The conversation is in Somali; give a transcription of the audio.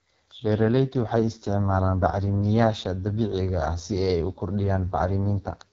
Beeraleydu waxay isticmaalaan bacrimiyeyaasha dabiiciga ah si ay u kordhiyaan bacriminta.